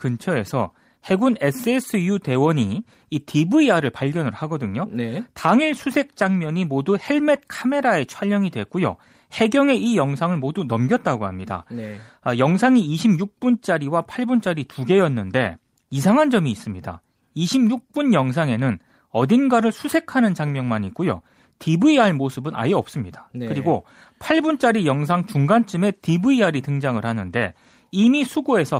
근처에서 해군 SSU 대원이 이 DVR을 발견을 하거든요. 네. 당일 수색 장면이 모두 헬멧 카메라에 촬영이 됐고요. 해경에 이 영상을 모두 넘겼다고 합니다. 네. 아, 영상이 26분짜리와 8분짜리 두 개였는데 이상한 점이 있습니다. 26분 영상에는 어딘가를 수색하는 장면만 있고요. DVR 모습은 아예 없습니다. 네. 그리고 8분짜리 영상 중간쯤에 DVR이 등장을 하는데 이미 수고해서